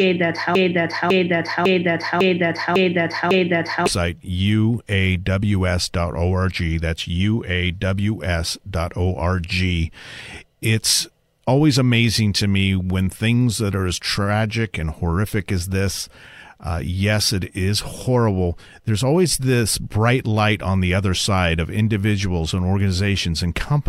website, uaws.org. That's uaws.org. It's always amazing to me when things that are as tragic and horrific as this. Uh, yes, it is horrible. There's always this bright light on the other side of individuals and organizations and companies